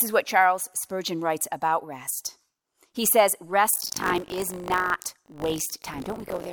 is what Charles Spurgeon writes about rest. He says rest time is not waste time. Don't we go there